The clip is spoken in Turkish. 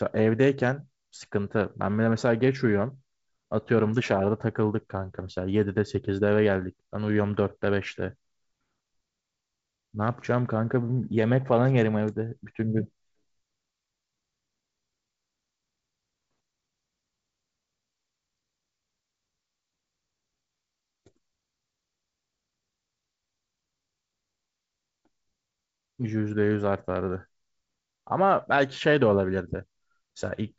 mesela evdeyken sıkıntı. Ben bile mesela geç uyuyorum. Atıyorum dışarıda takıldık kanka mesela yedide sekizde eve geldik. Ben uyuyorum dörtte beşte. Ne yapacağım kanka? Yemek falan yerim evde. Bütün gün yüzde yüz artardı. Ama belki şey de olabilirdi. Mesela ilk